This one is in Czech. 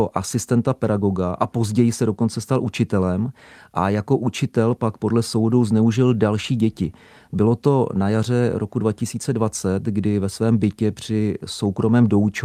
asistenta pedagoga a později se dokonce stal učitelem a jako učitel pak podle soudu zneužil další děti. Bylo to na jaře roku 2020, kdy ve svém bytě při soukromém